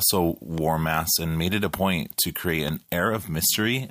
also wore masks and made it a point to create an air of mystery